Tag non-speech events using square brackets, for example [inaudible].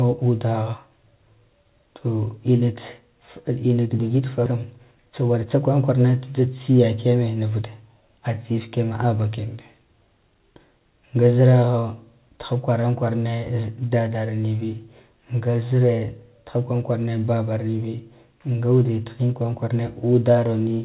udaha to inak ina ka digit faruhannkam tsa whar tsa kwaran kwarane da tsiya kiyeme nuvuda a tsif kigame [hesitation] ba kiga m bi nga ziraho fiha kwaran kwarane ya dabar niyabi nga zire tiha kwaran kwara ne babbar niyabi nga ude tihin kwaran la warane udaro ni